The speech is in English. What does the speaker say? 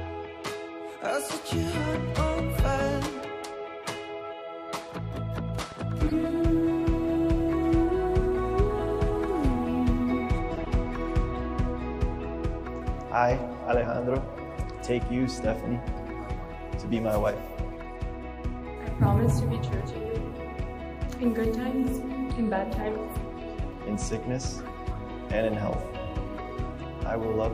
I'll set your heart on fire. Hi, Alejandro take you, Stephanie, to be my wife. I promise to be true to you in good times, in bad times, in sickness, and in health. I will love